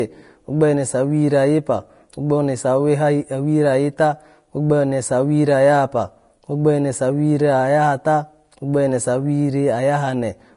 gbogbo ene sawihiri ayepa, gbo ene saweha awihiri ayeta, gbogbo ene sawihiri ayahapa, gbogbo ene sawihiri ayahata, gbogbo ene sawihiri ayahane,